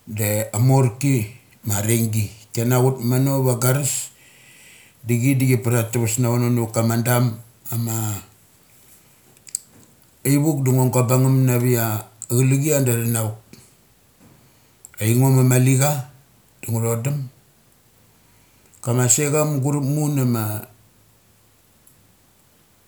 Da amor ki ma ari nggi chiana chut mano va garas da chi da chi par athaves na vono ha va ka ma dum ama ai vuk da ngo gua bang ngum na ve ia chala chia da tha na vuk. Aingo ma mali cha da ngutho dum kama secha mngurup mu un ama